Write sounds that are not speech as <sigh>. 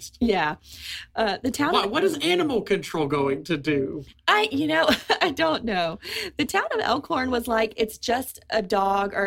Yeah. Uh, the town. What, of, what is animal control going to do? I, you know, <laughs> I don't know. The town of Elkhorn was like, it's just a dog or